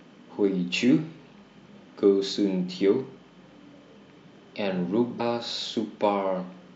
Hoey Choo Goh Soon Tioe and Rubiah Suparman